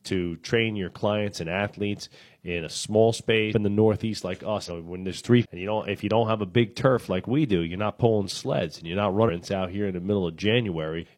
to train your clients and athletes in a small space, in the Northeast like us know when there's three and you don't if you don't have a big turf like we do, you're not pulling sleds and you're not running sprints out here in the middle of January